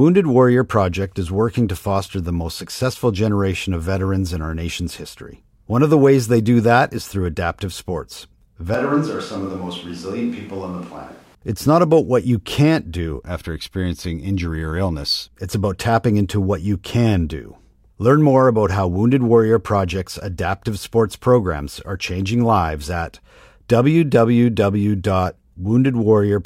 Wounded Warrior Project is working to foster the most successful generation of veterans in our nation's history. One of the ways they do that is through adaptive sports. Veterans are some of the most resilient people on the planet. It's not about what you can't do after experiencing injury or illness, it's about tapping into what you can do. Learn more about how Wounded Warrior Project's adaptive sports programs are changing lives at